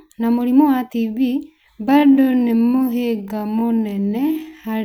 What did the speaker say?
na mũrimũ wa TB bandũ nĩ mũhinga mũnene harĩ